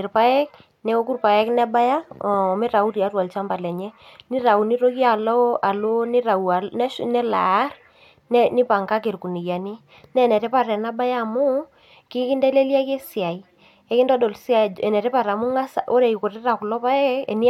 irpayek neoku irpayek nebaya omitau tiatua olchamba lenye nitau nitoki alo alo nitau alo nelo arr ne nipangaki irkuniani nenetipat ena baye amu kikinteleliaki esiai ekintodol sii enetipat amu ing'as ore ikutita kulo payek eniarr